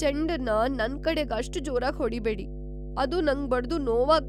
ಚೆಂಡನ್ನ ನನ್ ಕಡೆಗೆ ಅಷ್ಟ್ ಜೋರಾಗ್ ಹೊಡಿಬೇಡಿ. ಅದು ನಂಗ್ ಬಡ್ದು ನೋವಾಗ್ಬೋದು.